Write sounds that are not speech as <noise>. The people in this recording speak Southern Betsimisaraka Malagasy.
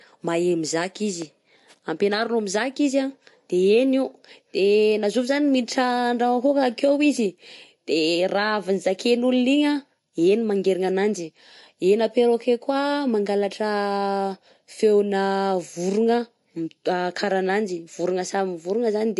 mahe mizaka izy, ampenarinao mizaka izy an de heny io de na zovy zany miditra an-dragno akao ka akeo izy de raha avy nizaken'olona igny a heny mangerigna ananjy, hena perroquet koà mangalatra <hesitation> feona vorogna <hesitation> kara ananjy vorogna samy vorogna zany